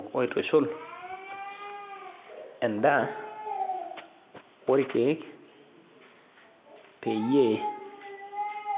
oitushul endaa olkeek peyie